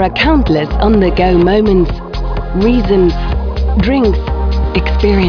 are countless on the go moments, reasons, drinks, experiences.